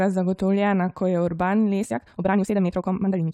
zagotovljena, ko je Urban Lesjak obranil sedemmetrovko Mandaliniću.